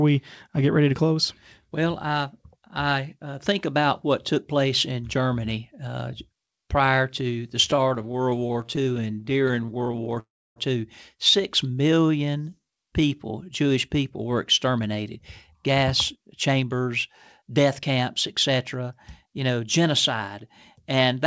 we uh, get ready to close? Well, uh, I uh, think about what took place in Germany uh, prior to the start of World War II and during World War II. Six million people, Jewish people, were exterminated. Gas chambers, death camps, etc. You know, genocide. And